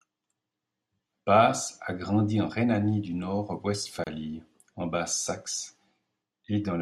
Basse a grandi en Rhénanie du Nord-Westphalie, en Basse-Saxe et dans le